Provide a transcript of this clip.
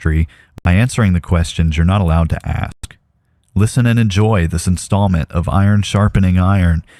by answering the questions you're not allowed to ask. Listen and enjoy this installment of Iron Sharpening Iron